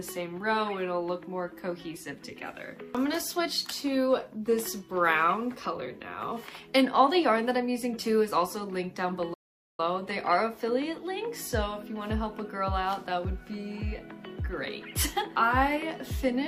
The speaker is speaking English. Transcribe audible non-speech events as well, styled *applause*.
same row it'll look more cohesive together. I'm gonna switch to this brown color now. And all the yarn that I'm using too is also linked down below. They are affiliate links, so if you wanna help a girl out, that would be great. *laughs* I